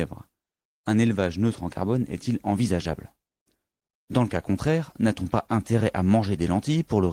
lèvres. Un élevage neutre en carbone est-il envisageable Dans le cas contraire, n'a-t-on pas intérêt à manger des lentilles pour le